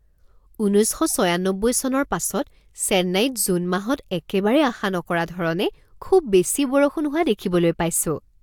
ঊনৈছ শ ছয়ান্নব্বৈ চনৰ পাছত চেন্নাইত জুন মাহত একেবাৰে আশা নকৰা ধৰণে খুব বেছি বৰষুণ হোৱা দেখিবলৈ পাইছোঁ